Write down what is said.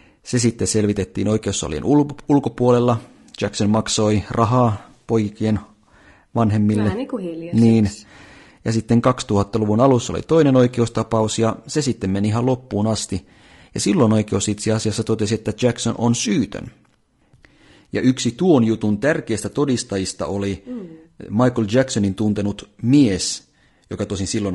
se sitten selvitettiin oikeussalien ulkopuolella. Jackson maksoi rahaa poikien vanhemmille. Vähän niin, kuin niin. Ja sitten 2000-luvun alussa oli toinen oikeustapaus ja se sitten meni ihan loppuun asti. Ja silloin oikeus itse asiassa totesi, että Jackson on syytön. Ja yksi tuon jutun tärkeistä todistajista oli mm. Michael Jacksonin tuntenut mies, joka tosin silloin